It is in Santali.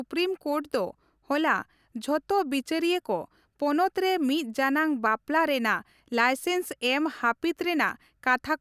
ᱥᱩᱯᱨᱤᱢ ᱠᱳᱨᱴ ᱫᱚ ᱦᱚᱞᱟ ᱡᱷᱚᱛᱚ ᱵᱤᱪᱟᱹᱨᱤᱭᱟᱹ ᱠᱚ, ᱯᱚᱱᱚᱛ ᱨᱮ ᱢᱤᱫ ᱡᱟᱱᱟᱝ ᱵᱟᱯᱞᱟ ᱨᱮᱱᱟᱜ ᱞᱟᱭᱥᱮᱱᱥ ᱮᱢ ᱦᱟᱹᱯᱤᱫ ᱨᱮᱱᱟᱜ ᱠᱟᱛᱷᱟ